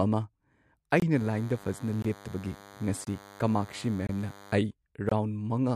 ꯃꯃꯥ, ꯑꯩꯅ ꯂꯥꯏꯟꯗ ꯐꯖꯅ ꯂꯦꯞꯇꯕꯒꯤ ꯉꯁꯤ ꯀꯃꯥꯛꯁꯤ ꯃꯦꯝꯅ ꯑꯩ ꯔꯥꯎꯟꯗ